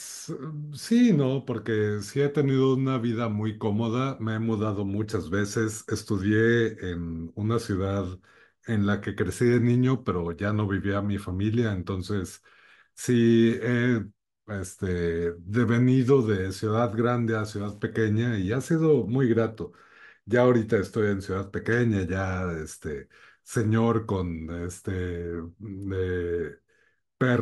eh, sí, no, porque sí he tenido una vida muy cómoda, me he mudado muchas veces, estudié en una ciudad en la que crecí de niño, pero ya no vivía mi familia, entonces sí he este, devenido de ciudad grande a ciudad pequeña y ha sido muy grato. Ya ahorita estoy en ciudad pequeña, ya este señor con este... eh,